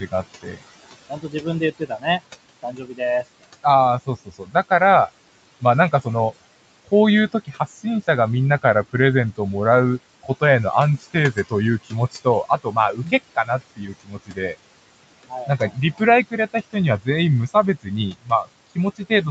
があって。ちゃんと自分で言ってたね。誕生日ですって。ああ、そうそうそう。だから、まあなんかその、こういう時発信者がみんなからプレゼントをもらうことへのアンチテーゼという気持ちと、あとまあ受けっかなっていう気持ちで、なんかリプライくれた人には全員無差別に、まあ、気持ち程度の